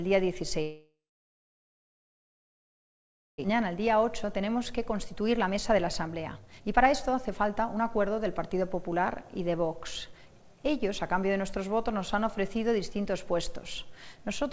día 16. mañana, el día 8, tenemos que constituir la mesa de la Asamblea. Y para esto hace falta un acuerdo del Partido Popular y de Vox. Ellos, a cambio de nuestros votos, nos han ofrecido distintos puestos. Nosotros